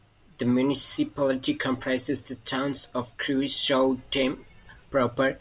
The municipality comprises the towns of Kruishoutem proper,